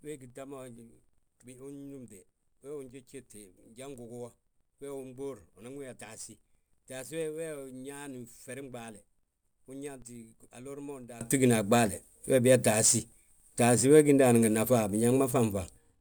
we gí ta ma unúmte we ujéjeete, njan gugu wo, weewi unɓuur unan wi taasí. Taasí we, weewi nñaani ferin ɓaale, unyaanti aloor ma daatu gina a ɓaale, we biyaa taasí. Taasí we gí ndaani ngi nafa, a biñaŋ ma fafaŋ.